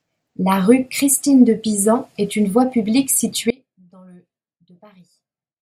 La rue Christine-de-Pisan est une voie publique située